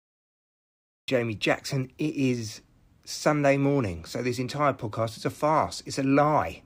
Evening Jamie Jackson. It is Sunday morning, so this entire podcast is a farce. It's a lie.